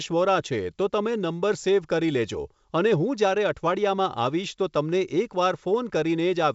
વોરા છે તો તમે નંબર સેવ કરી લેજો અને હું જ્યારે અઠવાડિયામાં આવીશ તો તમને એક વાર ફોન કરીને જ